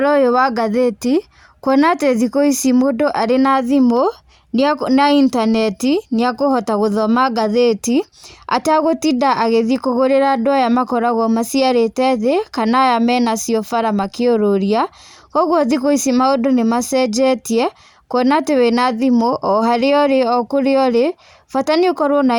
ũyũ wa ngathĩti, kuona atĩ thikũ ici mũndũ arĩ na thimũ, na intaneti, nĩ akũhota gũthoma ngathĩti atagũtinda agĩthi kũgũrĩra andũ aya makoragwo maciarĩte thĩ kana aya me nacio bara makĩũrũria. Kũguo thikũ ici maũndũ nĩ macenjetie, kuona atĩ wĩna thimũ o harĩa ũrĩ o kũrĩa ũrĩ bata nĩ ũkorwo na